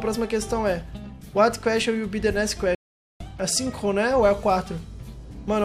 próxima questão é: What question will be the next question? É 5, né? Ou é 4? Mano,